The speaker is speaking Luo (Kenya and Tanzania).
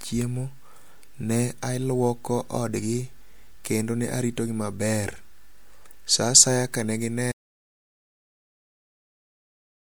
chiemo, ne aluoko odgi, kendo nearitogi maber. Sa asaya kane ginena,